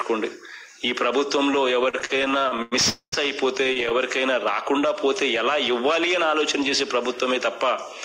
ఈ ప్రభుత్వంలో ఎవరికైనా మిస్ అయిపోతే ఎవరికైనా రాకుండా పోతే ఎలా ఇవ్వాలి అని ఆలోచన చేసే ప్రభుత్వమే తప్ప